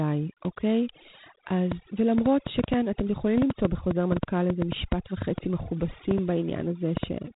מדי, אוקיי? אז, ולמרות שכן, אתם יכולים למצוא בחוזר מנכ"ל איזה משפט וחצי מכובסים בעניין הזה, שכן